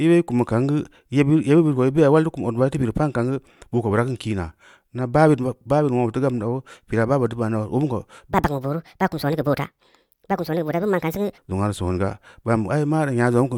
i’i be’ i’i’ kum ka’an ga yebiri’i yebi bit ko’o i’i be ya’a b’o wl ba kum ot wə kinta piri’i pa’an ga bo’o ko’o bo’o da’a kan kina neb ba’a ban ko’o ba’a ban won to ga’an da nda’o ‘o’ pira’a ba’a pa’an da ta ba’a nəʊ ‘o’ gə lo’o ba’a baŋ o’ boo’ ru’u ba’a kum sone kə bo’o ra’a, ba’a kum soné kə bo’o joŋa’a sona’a ba’an ba ai ma’a ra nya’a jonʒa